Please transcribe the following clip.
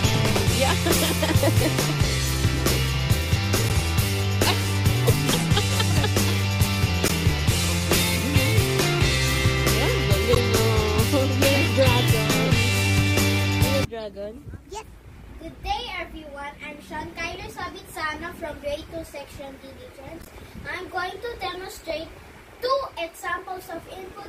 Dragon. Yep. Good day, everyone. I'm Sean Kyler Sabitsana from Grade 2 Section Diligence. I'm going to demonstrate two examples of input